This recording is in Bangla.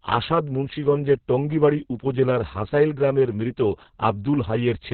আসাদ মুন্সীগঞ্জের টঙ্গিবাড়ী উপজেলার হাসাইল গ্রামের মৃত আব্দুল হাইয়ের